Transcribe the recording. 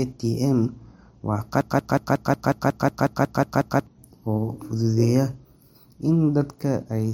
ATM wa qalab oo fudhudheeya in dadka ey